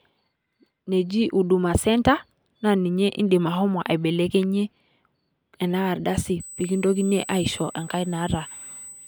neeji Huduma center naa ninye idim ashomo aibelekenyie ena ardasi pekintokini aisho enkae naata